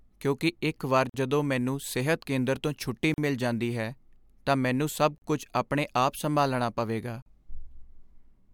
ਕਿਉਂਕਿ ਇੱਕ ਵਾਰ ਜਦੋਂ ਮੈਨੂੰ ਸਿਹਤ ਕੇਂਦਰ ਤੋਂ ਛੁੱਟੀ ਮਿਲ ਜਾਂਦੀ ਹੈ ਤਾਂ ਮੈਨੂੰ ਸਭ ਕੁੱਝ ਆਪਣੇ ਆਪ ਸੰਭਾਲਣਾ ਪਵੇਗਾ।